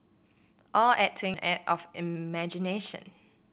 all acting act of imagination